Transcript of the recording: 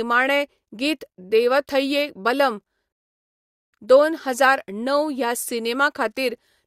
निमाणें गीत देवथैये बलम, दोन हजार णव ह्या सिनेमा खातीर,